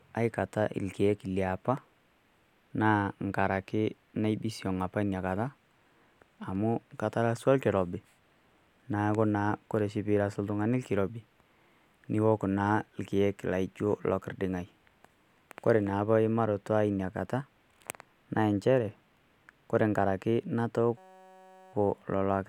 aikata ilkeek le opa, naa nkaraki naibisiong' apa ina kata, amu ketaraswa olkirobi, neaku Kore naa oshi peirasaki oltung'ani olkirobi niok naa ilkeek laijo Lokirding'ai. Kore naa eimarotai apa Ina kata, naa inchere kake Kore enkaraki natoo ilo